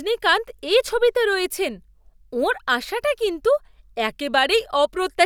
রজনীকান্ত এই ছবিতে রয়েছেন। ওঁর আসাটা কিন্তু একেবারেই অপ্রত্যাশিত